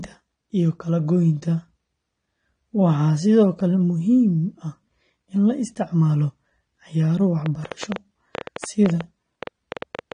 muhiim ah sida koronto, biyo, iyo